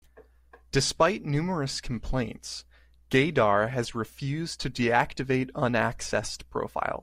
Despite numerous complaints, Gaydar has refused to deactivate unaccessed profiles.